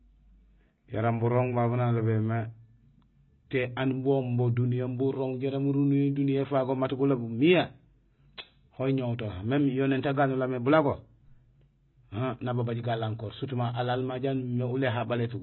Yara burooŋ babu baan alobémé té aan umbi ombo duniya umbo urooŋ jaraam duniya éfago mat guloob miyá, ho iñoowtol; même yoninte aganolal mé bulago han nababaaj galankoor; surtout ma alaal ma jaan umimé uléha balét